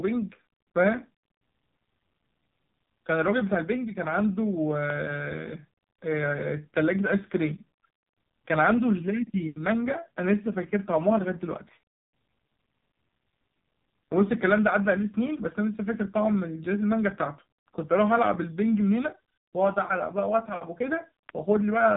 بينج فاهم كان الراجل بتاع البنج كان عنده آه، آه، تلاجة آيس كريم كان عنده جيلاتي مانجا أنا لسه فاكر طعمها لغاية دلوقتي بص الكلام ده عدى عليه سنين بس أنا لسه فاكر طعم الجيلاتي المانجا بتاعته كنت أروح ألعب البنج من هنا وأقعد أعرق بقى وأتعب وكده وأخد لي بقى